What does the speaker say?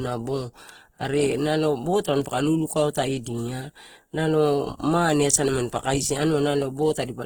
bo are nalo bo tanipa lulukautadia nalo mane asa manpa kaisi, anua nalo bo tadipa